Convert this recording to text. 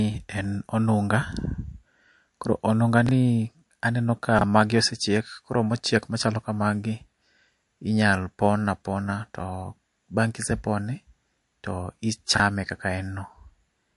en onung'a ,koro onung'ani aneno ka magi osechiek koro mochiek machalo kamagi inyalo pon apona to bang'e kisepone to ichame kaka en no